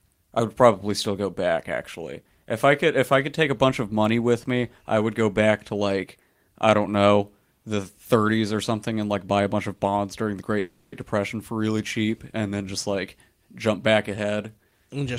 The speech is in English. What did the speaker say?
I would probably still go back. Actually, if I could, if I could take a bunch of money with me, I would go back to like I don't know the 30s or something and like buy a bunch of bonds during the Great Depression for really cheap, and then just like jump back ahead. And just